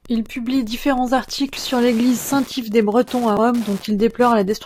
Il publie différents articles sur l'église Saint-Yves-des-Bretons à Rome dont il déplore la